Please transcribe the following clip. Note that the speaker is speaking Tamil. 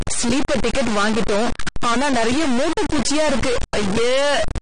ஸ்லீப்பர் டிக்கெட் வாங்கிட்டோம் ஆனா நிறைய மூட்டப்பூச்சியா இருக்கு, அய்யே.